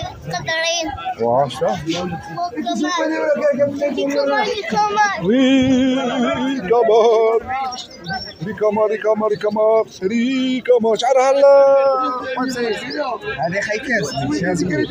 وعشرة هذه